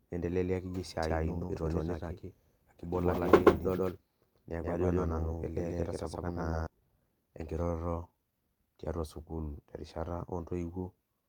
nikinteleliaki esiai ibol ake nidol neaku ajo nanu kitasapuka enkirroroto tiatua sukul